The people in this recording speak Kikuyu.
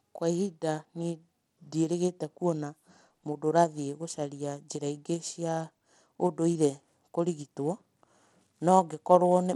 kwa ihinda niĩ, ndiĩrĩgĩte kuona mũndũ ũrathiĩ gũcaria njĩra ĩngĩ cia, ũndũire kũrigitwo.No angĩkorwo